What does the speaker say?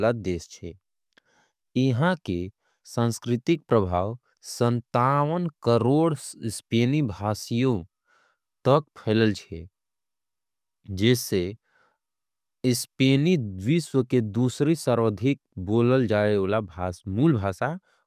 छेत्र है एकर। सांस्कृतिक प्रभाव संतावन करोड़ स्पेनी भाषियों। तक फैला होयल छे जिससे स्पेनी विश्व के दूसरा। सर्वाधिक बोले जाए वाली मूल भाषा